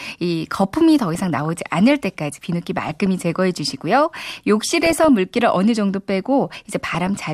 이 거품이 더 이상 나오지 않을 때까지 비누기 말끔히 제거해 주시고요. 욕실에서 물기를 어느 정도 빼고 이제 바람 잘